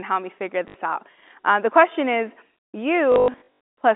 help me figure this out. Uh, the question is you plus